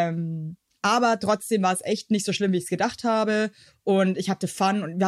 Ähm, aber trotzdem war es echt nicht so schlimm, wie ich es gedacht habe. Und ich hatte Fun und wir